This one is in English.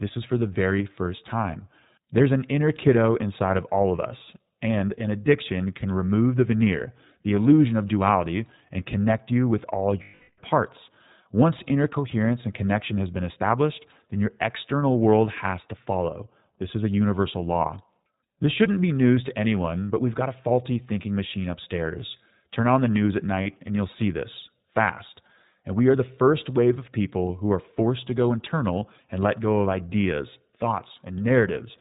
this is for the very first time. There's an inner kiddo inside of all of us, and an addiction can remove the veneer, the illusion of duality, and connect you with all your parts. Once inner coherence and connection has been established, then your external world has to follow. This is a universal law. This shouldn't be news to anyone, but we've got a faulty thinking machine upstairs. Turn on the news at night and you'll see this fast. And we are the first wave of people who are forced to go internal and let go of ideas, thoughts, and narratives